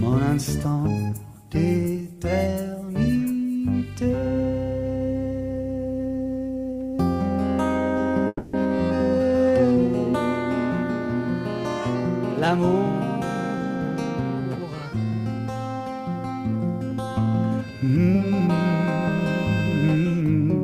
un instant d'éternité. l'amour.